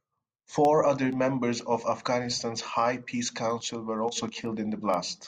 Four other members of Afghanistan's High Peace Council were also killed in the blast.